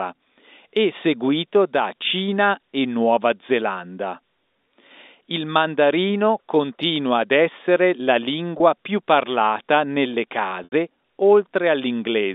e seguito da Cina e Nuova Zelanda. Il mandarino continua ad essere la lingua più parlata nelle case, oltre all'inglese